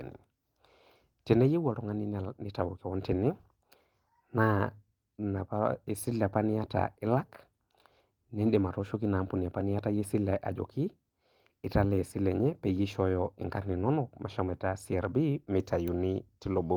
Teneyieu oltung'ani nitau kewon tene naa enapa sile niata ilak, nindim atooshoki ina aampuni niatayie esile, ajoki italaa esile, nishooyo nkarn inoinok meshomoita CRB peitayuni tilo